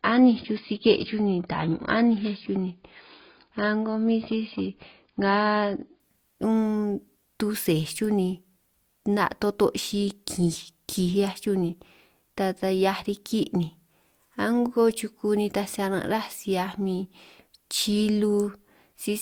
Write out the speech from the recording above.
anínj chuj sike' chuj ni tañun aninj 'hiaj chuj ni, a'ngo bin sisi nga tuse chuj ni 'na' toto' xi kin kij 'hiaj chuj ni, ta taj 'hiaj riki' ni a'ngo chuku nitaj si aran' ráj si 'hiaj min chilu sisi